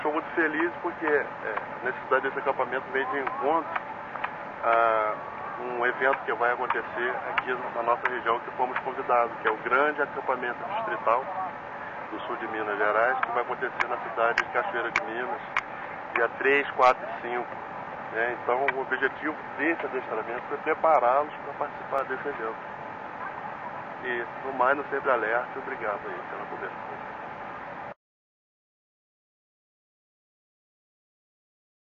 muito felizes porque é, a necessidade desse acampamento veio de encontro a um evento que vai acontecer aqui na nossa região que fomos convidados, que é o grande acampamento distrital do sul de Minas Gerais, que vai acontecer na cidade de Cachoeira de Minas, dia 3, 4 e 5. Né? Então o objetivo desse adestramento foi é prepará-los para participar desse evento. E no mais, no sempre alerta. Obrigado aí pela cobertura.